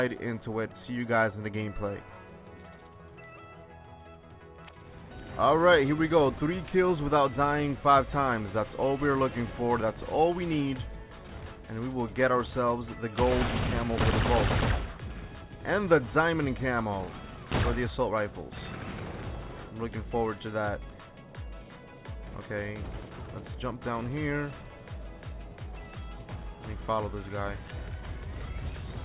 into it. See you guys in the gameplay. Alright, here we go. Three kills without dying five times. That's all we're looking for. That's all we need. And we will get ourselves the gold camo for the Volk. And the diamond camo for the assault rifles. I'm looking forward to that. Okay, let's jump down here follow this guy.